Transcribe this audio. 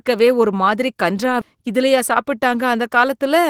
பார்க்கவே ஒரு மாதிரி கண்றாவியா இதுலயா சாப்பிட்டாங்க, அந்த காலத்துல.